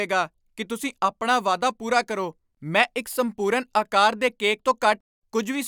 ਹੋਵੇਗਾ ਕਿ ਤੁਸੀਂ ਆਪਣਾ ਵਾਅਦਾ ਪੂਰਾ ਕਰੋ। ਮੈਂ ਇੱਕ ਸੰਪੂਰਨ ਆਕਾਰ ਦੇ ਕੇਕ ਤੋਂ ਘੱਟ ਕੁੱਝ ਵੀ